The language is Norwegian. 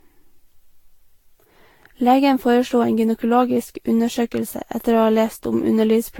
Legen foreslo en gynekologisk undersøkelse etter å ha lest om underlivsplager